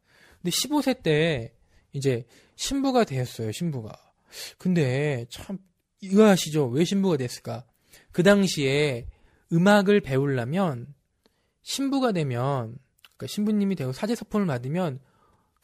근데 15세 때 이제 신부가 되었어요. 신부가. 근데 참 이거 하시죠왜 신부가 됐을까? 그 당시에 음악을 배우려면 신부가 되면 그러니까 신부님이 되고 사제 서품을 받으면